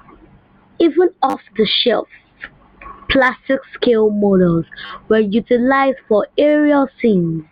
Even off-the-shelf plastic scale models were utilized for aerial scenes.